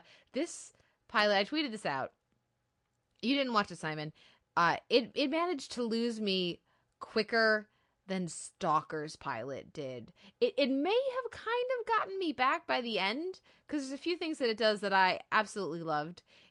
this pilot, I tweeted this out. You didn't watch it, Simon. Uh, it it managed to lose me quicker than Stalker's pilot did. It it may have kind of gotten me back by the end because there's a few things that it does that I absolutely loved